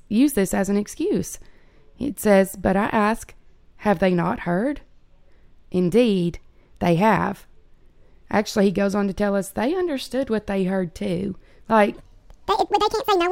use this as an excuse. It says, But I ask, have they not heard? Indeed, they have. Actually, he goes on to tell us they understood what they heard too. Like, they, it, they can't say no